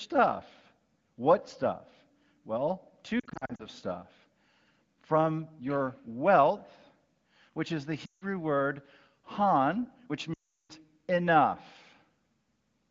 stuff. What stuff? Well, two kinds of stuff. From your wealth, which is the Hebrew word hon, which enough.